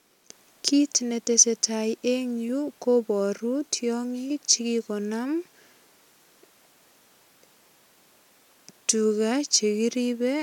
Kit ne tesetai eng yu kobaru tiongik chigonam